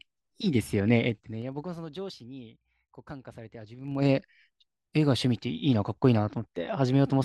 いですよね、絵ってね。いや、僕はその上司にこう感化されて、あ、自分も絵、絵が趣味っていいな、かっこいいなと思って始めようと思っ